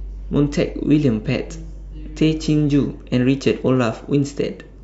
Montague William Pett Tay Chin Joo and Richard Olaf Winstedt